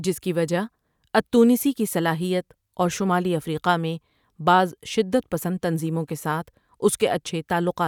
جس کی وجہ التونسی کی صلاحیت اور شمالی افریقا میں بعض شدت پسند تنظیموں کے ساتھ اٴْس کے اچھے تعلقات